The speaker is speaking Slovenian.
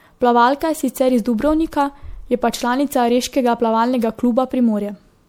Plavalka je sicer iz Dubrovnika, je pa članica reškega plavalnega kluba Primorje.